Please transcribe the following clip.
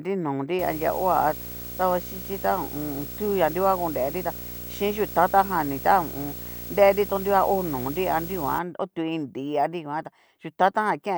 nonri anria hoa a davaxhichí ta ho o on. o tu ña nunguan konreri tá xín yutata janni ta ho o on. nrenri to nruguan ho nonri a nriguan o tu iin nri a nruguan tá yú'tata jan kennri